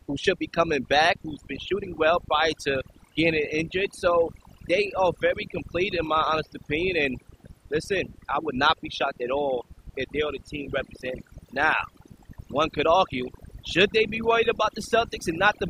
who should be coming back, who's been shooting well prior to getting injured. So they are very complete, in my honest opinion. And listen, I would not be shocked at all if they're the team representing. Now, one could argue, should they be worried about the Celtics and not the